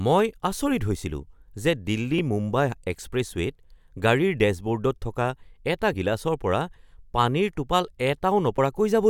মই আচৰিত হৈছিলো যে দিল্লী-মুম্বাই এক্সপ্ৰেছৱে'ত গাড়ীৰ ডেশ্ববৰ্ডত থকা এটা গিলাচৰ পৰা পানীৰ টোপাল এটাও নপৰাকৈ